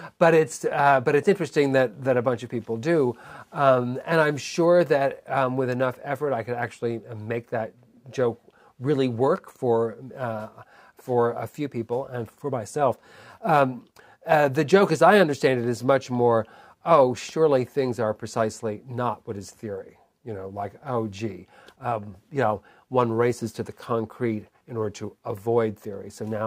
but it's uh, but it's interesting that that a bunch of people do, um, and I'm sure that um, with enough effort, I could actually uh, make that joke really work for uh, for a few people and for myself. Um, uh, the joke, as I understand it, is much more, oh, surely things are precisely not what is theory. You know, like, oh, gee, um, you know, one races to the concrete in order to avoid theory. So now,